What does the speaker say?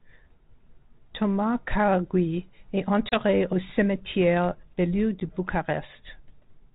Toma Caragiu est enterré au cimetière Bellu de Bucarest.